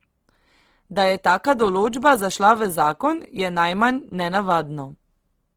Da je taka določba zašla v zakon, je najmanj nenavadno.